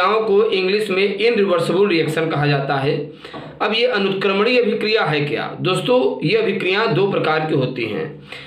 को इंग्लिश में इन reversible reaction कहा जाता है अब ये अनुत्क्रमणीय अभिक्रिया है क्या दोस्तों ये अभिक्रियाएं दो प्रकार की होती हैं